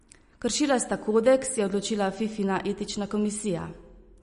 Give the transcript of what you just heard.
Kršila sta kodeks, je odločila Fifina etična komisija.